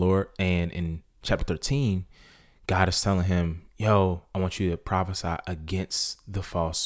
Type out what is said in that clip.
Lord, and in chapter 13, God is telling him yo, I want you to prophesy against the false